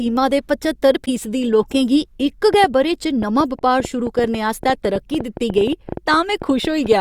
टीमा दे पच्चतर फीसदी लोकें गी इक गै ब'रे च नमां बपार शुरू करने आस्तै तरक्की दित्ती गेई तां में खुश होई गेआ